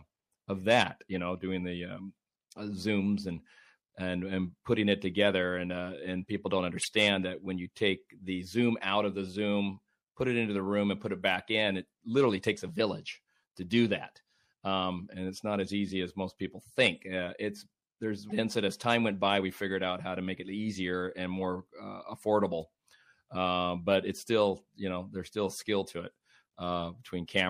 of that, you know, doing the um, Zooms and and and putting it together. And and people don't understand that when you take the Zoom out of the Zoom, put it into the room, and put it back in, it literally takes a village to do that um, and it's not as easy as most people think. Uh, it's there's condense it. As time went by, we figured out how to make it easier and more uh, affordable. Uh, but it's still, you know, there's still skill to it uh, between